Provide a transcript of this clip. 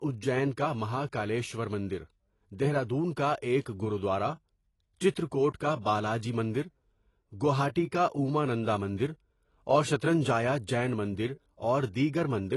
اجّین کا مہاکالیشور مندر، دہرادون کا ایک گرودوارہ، چترکوٹ کا بالاجی مندر، گوہاٹی کا اُمانندا مندر اور شترنجایا جین مندر، اور دیگر مندر